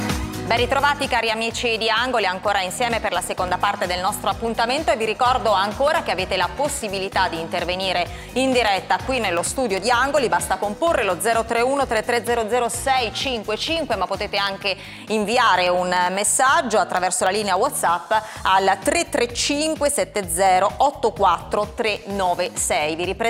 Ben ritrovati cari amici di Angoli, ancora insieme per la seconda parte del nostro appuntamento e vi ricordo ancora che avete la possibilità di intervenire in diretta qui nello studio di Angoli, basta comporre lo 031 3300 655 ma potete anche inviare un messaggio attraverso la linea Whatsapp al 335 70 84 396. Vi